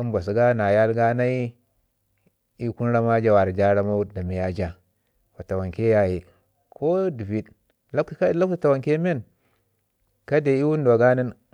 mbasu ga na yal ganai i kun miya ja fatawanke ya ye. Ko dəvid l- lakwtu tawanke men ka deu ii wunduwa ga nin